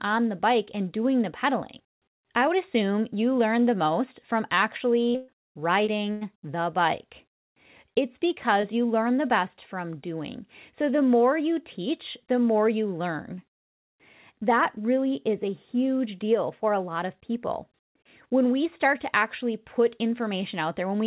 on the bike and doing the pedaling? I would assume you learned the most from actually riding the bike. It's because you learn the best from doing. So the more you teach, the more you learn. That really is a huge deal for a lot of people. When we start to actually put information out there, when we